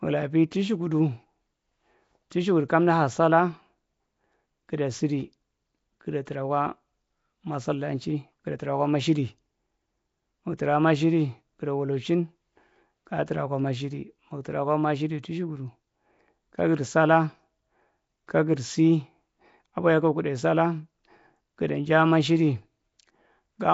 mug’laa pii tushukudu tisukudu kan’daa’ha sallaa guda sudi guda traa’ kwaa masallachi guda trakwa mashidi mug tra’kwa mashidi gaa’trakwa mashidi guda wolochin gaa’trakwa mashidi’a muk tra’kwa mashidi mug tra- kwa mashidi mugtrakwa mashidi guda wolochin tishukudu kig’gir salla kig’gir see abwa’hiya ki’gir salla guda jaa’kwa mashidi